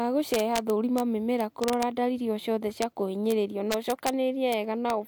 wa gũceha, thũrima mĩmera kũrora dalili o ciothe cia kũhinyĩrĩrio na ũcokanĩrĩrie wega na